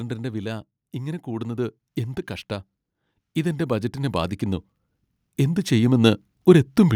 സിലിണ്ടറിന്റെ വില ഇങ്ങനെ കൂടുന്നത് എന്ത് കഷ്ടാ. ഇത് എന്റെ ബജറ്റിനെ ബാധിക്കുന്നു, എന്ത് ചെയ്യുമെന്ന് ഒരെത്തും